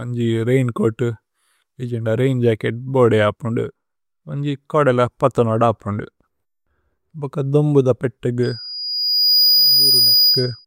വന്ജി രൈന്ചോഅത്। ഏജിന്ദ രൈന്ജച്കേത് ബോഅര്ദ ആപുന്ദു വന്ജി। കോദല പതനോദ ആപുന്ദു ഭോക ദുമ്ബുധ। പേത്തഗു ബുരുനേക്കു